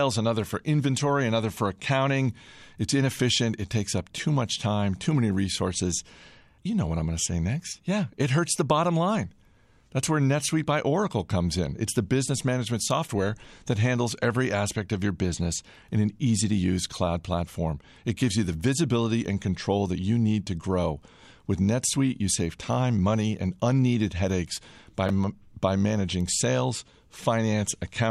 another for inventory, another for accounting. It's inefficient, it takes up too much time, too many resources. You know what I'm going to say next. Yeah, it hurts the bottom line. That's where NetSuite by Oracle comes in. It's the business management software that handles every aspect of your business in an easy to use cloud platform. It gives you the visibility and control that you need to grow with NetSuite, you save time, money, and unneeded headaches by, by managing sales, finance,